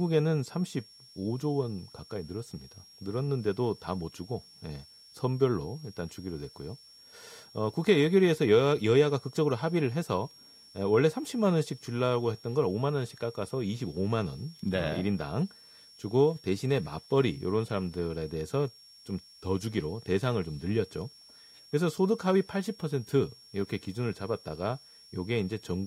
결국에는 35조 원 가까이 늘었습니다. 늘었는데도 다 못 주고 예, 선별로 일단 주기로 됐고요. 어, 국회 예결위에서 여야, 가 극적으로 합의를 해서 예, 원래 30만 원씩 줄라고 했던 걸 5만 원씩 깎아서 25만 원 네. 1인당 어, 주고 대신에 맞벌이 이런 사람들에 대해서 좀 더 주기로 대상을 좀 늘렸죠. 그래서 소득 하위 80% 이렇게 기준을 잡았다가 요게 이제 전